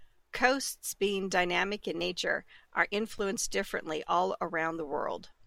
Coasts being dynamic in nature are influenced differently all around the world.